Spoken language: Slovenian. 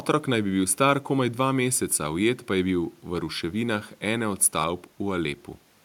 Otrok naj bi bil star komaj dva meseca, ujet pa je bil v ruševinah ene od stavb v Alepu.